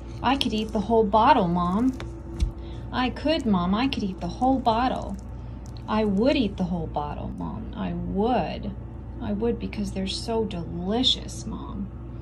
I could eat the whole bottle, Mom. I could, Mom. I could eat the whole bottle. I would eat the whole bottle, Mom. I would. I would because they're so delicious, Mom.